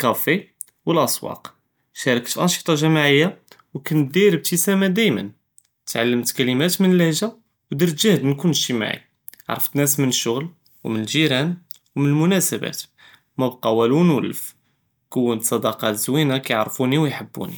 אלקאפי ואלסוואק, משית לאנסטה ג'מאעיה, וקנדיר אלאבטסאמה דימאן, תעלמת קלימאת מאללהג'ה ודרת ג'הד נكون איג'תימאי, ערפת נאס מאלשגל, מאלג'ירן ואלמונאסבאת, קונט סדאקה זוינה קיערפוני ויחבוני,